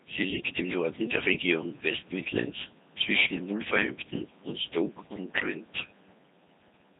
Sie liegt im Norden der Region West Midlands zwischen Wolverhampton und Stoke-on-Trent.